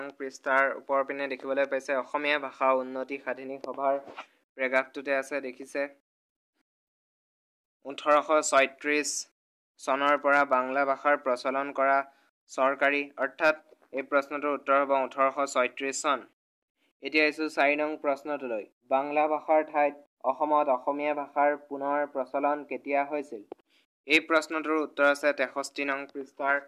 নং পৃষ্ঠাৰ ওপৰ পিনে দেখিবলৈ পাইছে অসমীয়া ভাষা উন্নতি সাধিনী সভাৰ প্ৰেগাফটোতে আছে দেখিছে ওঠৰশ ছয়ত্ৰিছ চনৰ পৰা বাংলা ভাষাৰ প্ৰচলন কৰা চৰকাৰী অৰ্থাৎ এই প্ৰশ্নটোৰ উত্তৰ হ'ব ওঠৰশ ছয়ত্ৰিছ চন এতিয়া আহিছোঁ চাৰি নং প্ৰশ্নটোলৈ বাংলা ভাষাৰ ঠাইত অসমত অসমীয়া ভাষাৰ পুনৰ প্ৰচলন কেতিয়া হৈছিল এই প্ৰশ্নটোৰ উত্তৰ আছে তেষষ্ঠি নং পৃষ্ঠাৰ